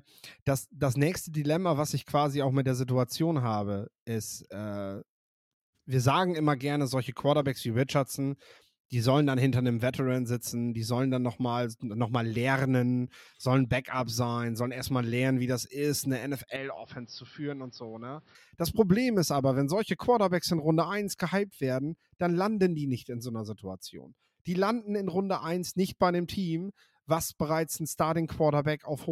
das, das nächste Dilemma, was ich quasi auch mit der Situation habe, ist, äh, wir sagen immer gerne, solche Quarterbacks wie Richardson, die sollen dann hinter einem Veteran sitzen, die sollen dann nochmal noch mal lernen, sollen Backup sein, sollen erstmal lernen, wie das ist, eine NFL-Offense zu führen und so, ne? Das Problem ist aber, wenn solche Quarterbacks in Runde 1 gehypt werden, dann landen die nicht in so einer Situation. Die landen in Runde 1 nicht bei einem Team, was bereits ein Starting Quarterback auf